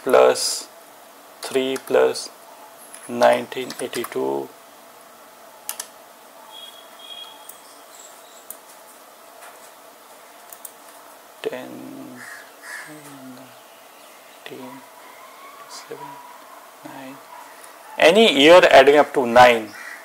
plus 3 plus 1982 9 any year adding up to 9